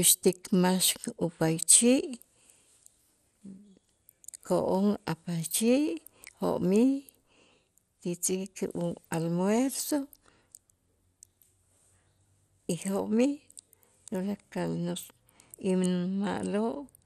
käxtik max upaychi' ko'on a' paychi' jo'mij ti tz'ik u almuerzo y jo'mij tulakal nos y ma'lo'